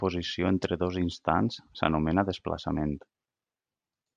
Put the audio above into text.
posició entre dos instants s'anomena desplaçament.